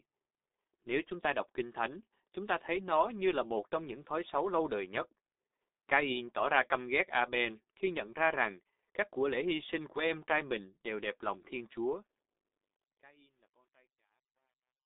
Nếu chúng ta đọc Kinh Thánh, chúng ta thấy nó như là một trong những thói xấu lâu đời nhất. Cain tỏ ra căm ghét Abel khi nhận ra rằng các của lễ hy sinh của em trai mình đều đẹp lòng Thiên Chúa – Cain là con trai cả của Adam